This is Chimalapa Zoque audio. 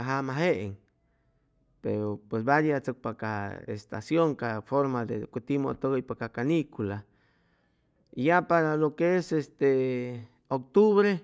jama jeeŋ pero pues variachʉcpa ca estacion ca forma de que timʉdʉ tʉgʉypa ca canicula y ya para lo que es este octubre